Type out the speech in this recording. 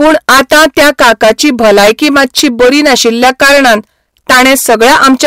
पूण आतां त्या काकाची भलायकी मातशी बरी नाशिल्ल्या कारणान ताणें सगळ्या आमच्या